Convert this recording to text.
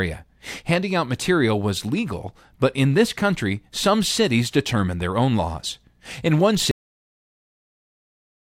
area. Handing out material was legal, but in this country, some cities determine their own laws. In one city,